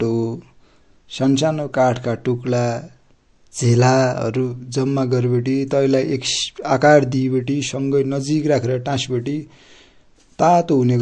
सन साना काठ का टुक्रा, झेडाहरु जम्मा गर्बटी तैल​ऐ एक आकार दिएबटी सबै नजिक राख्बटी टासिबटि तातो